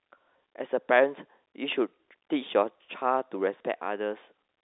as a parent you should teach your child to respect others